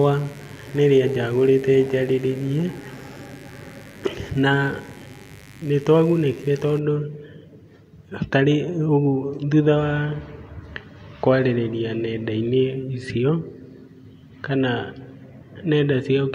nĩ rĩanjagũrĩte njarĩrĩrie. Na nĩ twagunĩkire tondũ, thutha wa kwarĩrĩria nendai-inĩ icio kana nenda cia